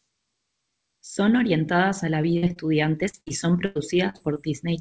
Son orientadas a la vida estudiantes y son producidas por Disney